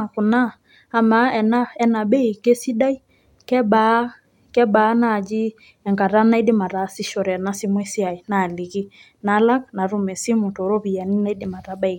kuna ama ena bei keisidai? kebaa naaji enkata naidim ataasishore ena simu esia? naaliki, nalak, natum esimu too ropiyiani naidim atabaiki.